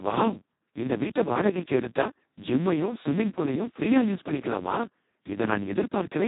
Wow! இந்த வீட்ட வாடகைக்கு எடுத்தா ஜிம்மையும் ஸ்விம்மிங் பூலையும் ஃப்ரீயா யூஸ் பண்ணிக்கலாமா, இத நான் எதிர்பார்க்கவே